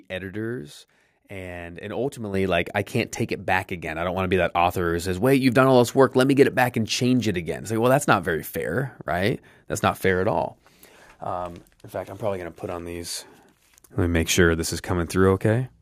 editors and and ultimately like I can't take it back again. I don't want to be that author who says, "Wait, you've done all this work. Let me get it back and change it again." It's like, well, that's not very fair, right? That's not fair at all. Um, in fact, I'm probably going to put on these. Let me make sure this is coming through okay.